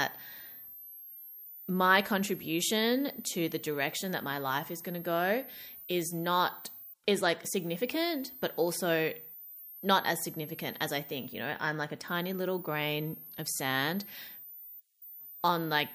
my contribution to the direction that my life is going to go is not is like significant but also not as significant as i think you know i'm like a tiny little grain of sand on like